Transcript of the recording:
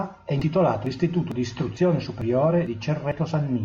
è intitolato l'Istituto di Istruzione Superiore di Cerreto Sannita.